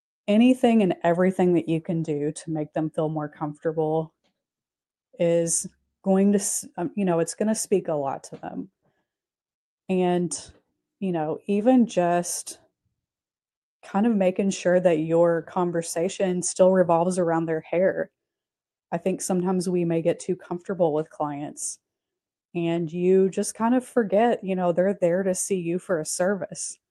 anything and everything that you can do to make them feel more comfortable is going to um, you know it's going to speak a lot to them and you know even just kind of making sure that your conversation still revolves around their hair I think sometimes we may get too comfortable with clients and you just kind of forget, you know, they're there to see you for a service